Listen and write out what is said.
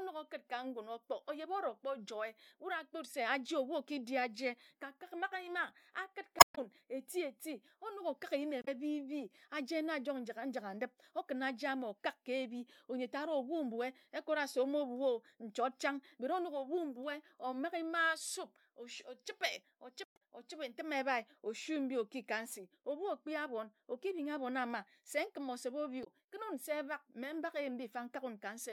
onok okid ka ngan okpor ojob orokpor joe wud akpud se aji ebu oki di aje kakak mak e ma akid ngun eti eti onok okak eyim ebiebi aje na ajok njek a ndip okin aje ama okak ka ebi nyi tad obui mbue ekora se omobui o nchord chang but onok obui mbue omage ma sup ochibe ochibe ochibe ntim ebae osui mbi okika nsi ebu okpia aben okibing aben ama se nkim osep obi o kin nse bak mme mbak eyim mbi mfa nkak n ka nse